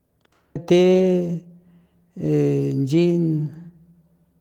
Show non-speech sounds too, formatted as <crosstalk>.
the <hesitation> nchin